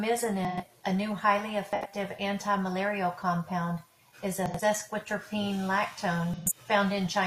Artemisinin, a new, highly-effective anti-malarial compound, is a sesquiterpene lactone found in